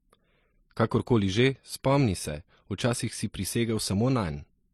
Kakorkoli že, spomni se, včasih si prisegal samo nanj!